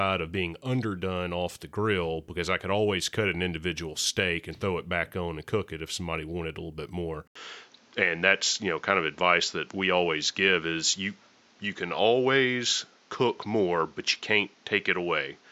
side of being underdone off the grill because I could always cut an individual steak and throw it back on and cook it if somebody wanted a little bit more. And that's you know kind of advice that we always give is you you can always cook more, but you can't take it away.